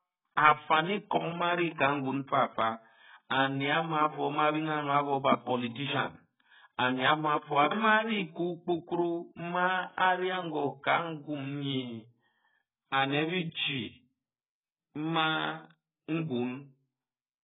afanikón ma eri ka ngún mfa-mfa ane ama áfo ma abing áno ábo ba a politician ane ama āfo árim ari ka okpokoro ma eri ángo ka nkum nyi áne bi ishi ama nkún